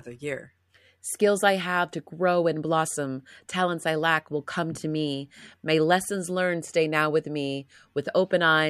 year. Skills I have to grow and blossom, talents I lack will come to me. May lessons learned stay now with me. With open eyes,